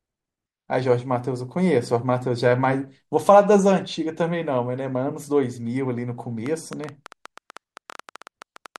Ah, Jorge Mateus eu conheço. Jorge Mateus já é mais. Vou falar das antigas também, não, mas né, mas anos 2000 ali no começo, né?